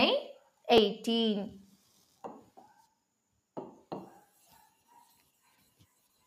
by 18.